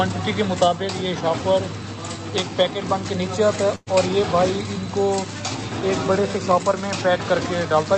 quantity के मुताबिक ये शापर एक पैकेट बन के नीचे आता है और ये भाई इनको एक बड़े से शॉपर में पैक करके डालता